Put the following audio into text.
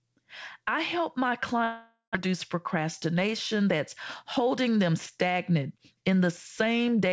I help my clients reduce procrastination that's holding them stagnant in the same